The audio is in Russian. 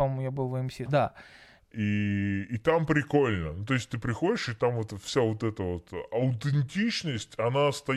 по-моему, я был в МС, эм да, и, и там прикольно. Ну, то есть ты приходишь, и там вот вся вот эта вот аутентичность, она